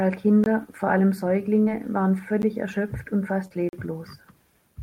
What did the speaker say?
Kinder, vor allem Säuglinge, waren völlig erschöpft und fast leblos.